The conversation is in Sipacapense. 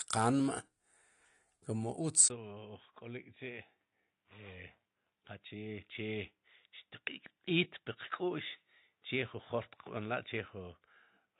qaanma'komo uzt uj k'olik k'chi'e qache che xtq' q'iit puq k'u'x che jo jor xtiq b'anla' che ju